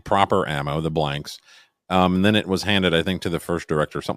proper ammo, the blanks. Um, and then it was handed, I think, to the first director, something